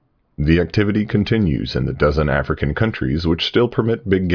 The activity continues in the dozen African countries which still permit big-game